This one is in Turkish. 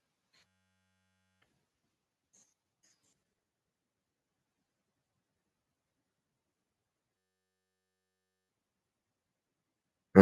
Hı